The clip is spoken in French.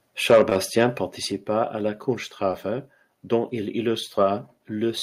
Charles Bastian participa à la Kunschthafe dont il illustra le